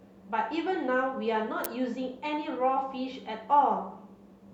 but even now we are not using any raw fish at all